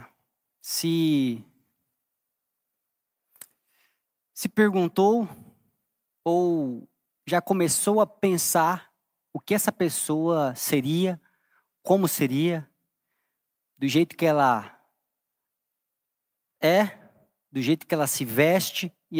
se se perguntou ou já começou a pensar o que essa pessoa seria, como seria, do jeito que ela é, do jeito que ela se veste, e